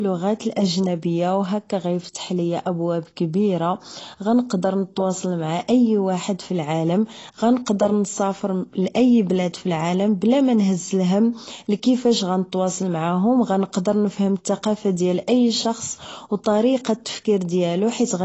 اللغات الاجنبية و هكا غيفتح ليا ابواب كبيرة غنقدر نتواصل مع اي واحد فالعالم غنقدر نسافر لاي بلاد فالعالم بلا مانهز الهم لكيفاش غنتواصل معاهم غنقدر نفهم التقافة ديال اي شخص و طريقة التفكير ديالو حيث